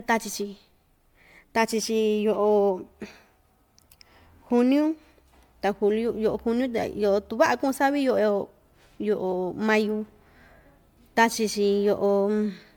tachi‑chi tachi‑chi yo'o juniu ta juliu, yo'o juniu ya yo'o tu va'a ku'un savi yo'o yo yo'o mayu tachi‑chi yo'o